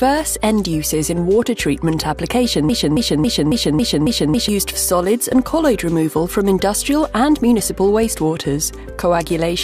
diverse end uses in water treatment applications. used for solids and colloid removal from industrial and municipal wastewaters, coagulation